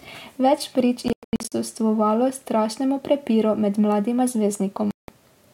Več prič je prisostvovalo strašnemu prepiru med mladima zvezdnikoma.